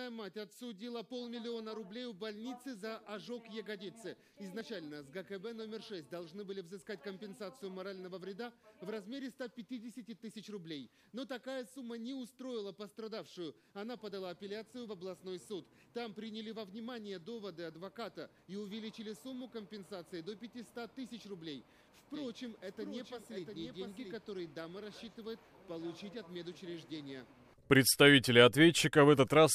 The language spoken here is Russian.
мать отсудила полмиллиона рублей у больницы за ожог ягодицы. Изначально с ГКБ номер 6 должны были взыскать компенсацию морального вреда в размере 150 тысяч рублей. Но такая сумма не устроила пострадавшую. Она подала апелляцию в областной суд. Там приняли во внимание доводы адвоката и увеличили сумму компенсации до 500 тысяч рублей. Впрочем, это не последние деньги, которые дама рассчитывает получить от медучреждения. Представители ответчика в этот раз